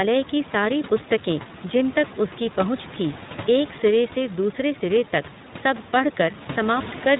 की सारी पुस्तकें, जिन तक उसकी पहुँच थी, एक सिरे से दूसरे सिरे तक, सब पढ़़कर समाप्त कर